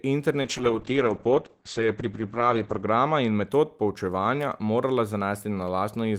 internet šele utiral pot, se je pri pripravi programa in metod poučevanja morala zanesti na lastno